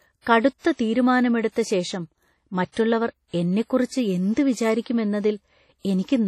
കടുത്ത തീരുമാനമെടുത്ത ശേഷം മറ്റുള്ളവർ എന്നെക്കുറിച്ച് എന്ത് വിചാരിക്കും എന്നതിൽ എനിക്ക്